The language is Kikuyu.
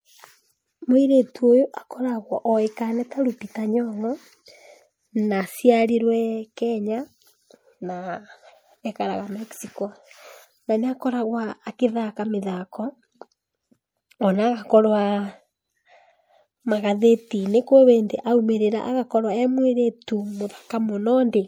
Mũirĩtu ũyũ akoragwa oĩkaine ta Lupita Nyongo, na aciarirwe Kenya na ekaraga Mexico. Na nĩ akoragwa agĩthaka mĩthako ona agakorwa magathĩtinĩ kwĩ hĩndĩ aũmĩrĩra agakorwa emwĩrĩtu mũthaka mũno ndĩ,